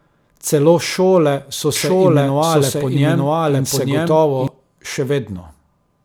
Celo šole so se imenovale po njem in se gotovo še vedno.